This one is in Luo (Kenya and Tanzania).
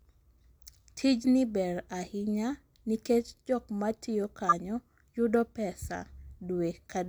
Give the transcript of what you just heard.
Tijni ber ahinya nikech jokmatiyo kanyo yudo pesa dwe ka